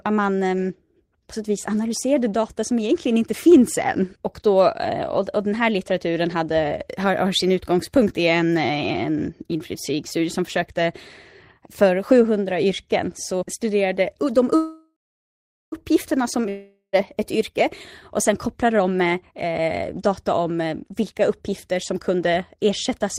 man ehm, på sätt och vis analyserade data som egentligen inte finns än. Och, då, eh, och den här litteraturen hade, har, har sin utgångspunkt i en, eh, en inflytelserik studie som försökte för 700 yrken så studerade de uppgifterna som ett yrke och sen kopplade de eh, data om eh, vilka uppgifter som kunde ersättas